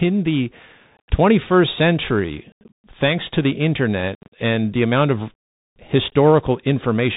the 21st century thanks to the internet and the amount of historical information